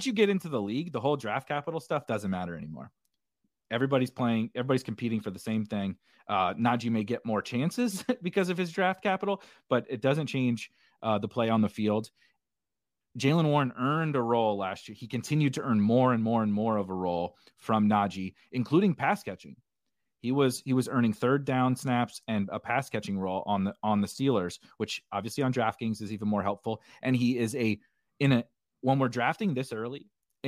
you get into the league, the whole draft capital stuff doesn't matter anymore. Everybody's playing, everybody's competing for the same thing. Uh, Najee may get more chances because of his draft capital, but it doesn't change uh, the play on the field. Jaylen Warren earned a role last year. He continued to earn more and more and more of a role from Najee, including pass catching. He was he was earning third down snaps and a pass catching role on the on the Steelers, which obviously on DraftKings is even more helpful. And he is a in a when we're drafting this early